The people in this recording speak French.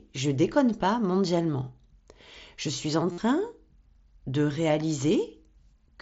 je déconne pas, mondialement. Je suis en train de réaliser